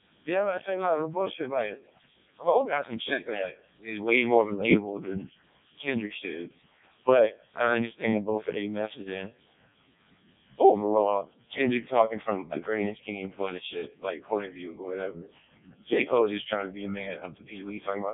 Yeah, but I say nah, no bullshit. Like Cole got some shit that is way more relatable than Kendrick shit is, but I understand both of their messaging. Overall, Kendrick talking from a grand scheme point of shit, like point of view or whatever. J Cole just trying to be a man of the people. He talking about